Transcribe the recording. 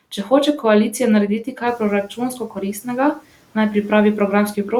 Če hoče koalicija narediti kaj proračunsko koristnega, naj pripravi programski